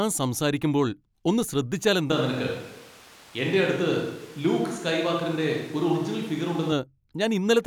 സംസാരിക്കുമ്പോൾ ഒന്ന് ശ്രദ്ധിച്ചാലെന്താ നിനക്ക്, എൻ്റെ അടുത്ത് ലൂക്ക് സ്കൈവാക്കറിൻ്റെ ഒരു ഒറിജിനൽ ഫിഗർ ഉണ്ടെന്ന് ഞാൻ ഇന്നലെ